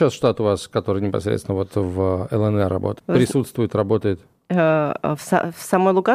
сейчас штат у вас, который непосредственно вот в ЛНР работает, присутствует, работает? Э, э, в, в самой